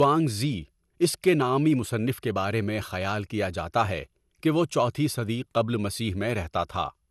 ژوانگ زی، اس کے نامی مصنف کے بارے میں خیال کیا جاتا ہے کہ وہ چوتھی صدی قبل مسیح میں رہتا تھا۔